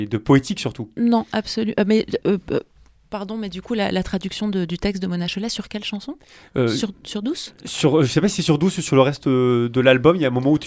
de poétique surtout. Non, absolument. Euh, mais Pardon, mais du coup, la, traduction du texte de Mona Chollet, sur quelle chanson euh, sur, Douce sur, euh, Je sais pas si sur Douce ou sur le reste euh, de l'album, il y a un moment où tu